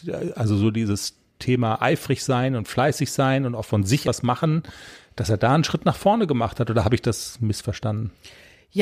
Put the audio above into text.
also so dieses Thema eifrig sein und fleißig sein und auch von sich was machen, dass er da einen Schritt nach vorne gemacht hat. Oder habe ich das missverstanden?